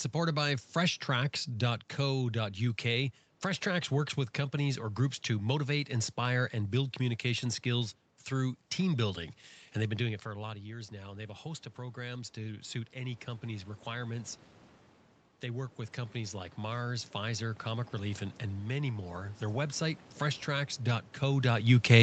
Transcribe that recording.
supported by freshtracks.co.uk. Freshtracks works with companies or groups to motivate, inspire, and build communication skills through team building. And they've been doing it for a lot of years now. And they have a host of programs to suit any company's requirements. They work with companies like Mars, Pfizer, Comic Relief, and, and many more. Their website, freshtracks.co.uk.